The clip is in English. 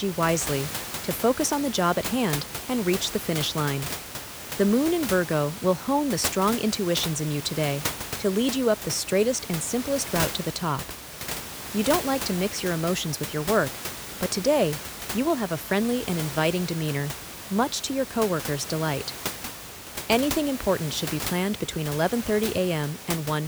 wisely to focus on the job at hand and reach the finish line. The moon in Virgo will hone the strong intuitions in you today to lead you up the straightest and simplest route to the top. You don't like to mix your emotions with your work, but today you will have a friendly and inviting demeanor, much to your coworkers' delight. Anything important should be planned between 11:30 a.m. and 1